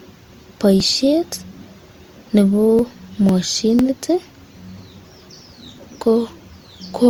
boisyet nebo mashinit ko